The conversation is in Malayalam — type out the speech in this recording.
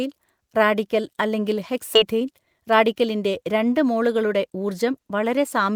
റാഡിക്കൽ അല്ലെങ്കിൽ ഹെക്സാഫെനൈലെഥെയ്ൻ റാഡിക്കലിന്റെ രണ്ട് മോളുകളുടെ ഊർജ്ജം വളരെ